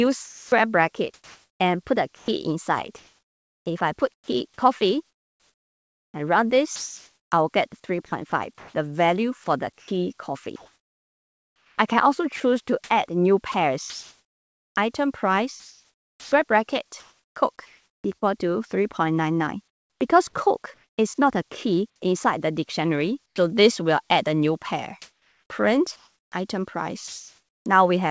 use square bracket, and put a key inside. If I put key coffee and run this, I'll get 3.5, the value for the key coffee. I can also choose to add new pairs, item price, square bracket, cook, equal to 3.99. Because cook is not a key inside the dictionary, so this will add a new pair. Print item price. Now we have